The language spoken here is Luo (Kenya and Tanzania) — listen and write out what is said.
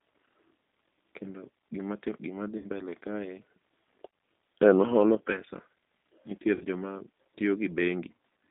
Kendo gima dhi mbele kae en golo pesa. Nitiere joma tiyo gi bengi